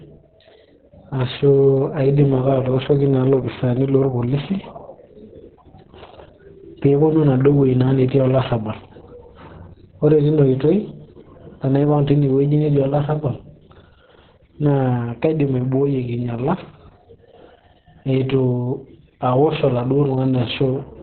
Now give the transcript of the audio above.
ashu aidim ake atooshoki naa ilopisaani lorpolisi peeponu enaduo wueji naa netii olarrabal ore tina oitoi tenaipang tine wueji netii olarrabal naa kaidim aiboi enkinyiala eitu awosh oladuo tung'ani ashu